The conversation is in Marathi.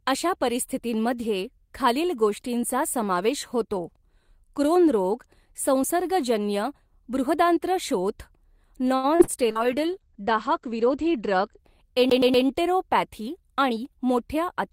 अशा परिस्थितींमध्ये खालील गोष्टींचा समावेश होतो, क्रोन रोग, संसर्गजन्य बृहदांत्रशोथ, नॉनस्टेरॉइडल दाहक विरोधी ड्रग एन्टरोपॅथी आणि मोठ्या